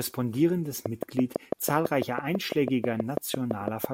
korrespondierendes Mitglied zahlreicher einschlägiger nationaler